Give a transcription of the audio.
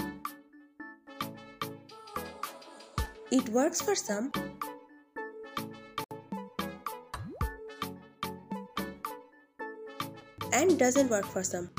it works for some and doesn't work for some.